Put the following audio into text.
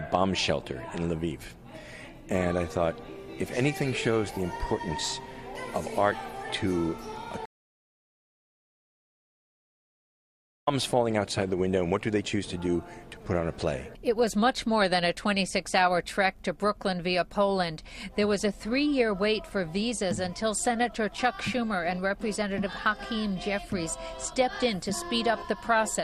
bomb shelter in Lviv. And I thought, if anything shows the importance of art to a bombs falling outside the window, and what do they choose to do to put on a play? It was much more than a 26 hour trek to Brooklyn via Poland. There was a three year wait for visas until Senator Chuck Schumer and Representative Hakeem Jeffries stepped in to speed up the process.